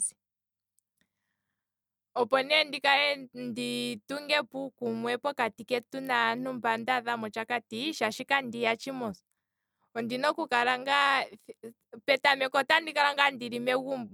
opo ne ndi tungepo uukumwe pokati kaantu mba ndaadha moshakati shaashi kandi yatshi mos, petameko otandi kala ngaa ndili